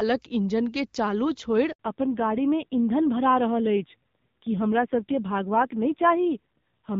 चालक इंजनकेँ चालू छोड़ि अपन गाड़ीमे ईंधन भरा रहल अछि। की हमरा सभकेँ भागबा क नहि चाही?